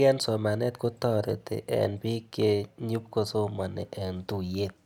eng' somanet kotareti eng'pik che nyipkosomani eng'tuyet